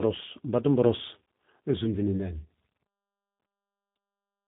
Biros, mbatu mbiros, we súmtini ndaani,